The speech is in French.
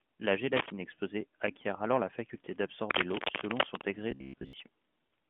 La gélatine exposée acquiert alors la faculté d’absorber l’eau selon son degré d’exposition.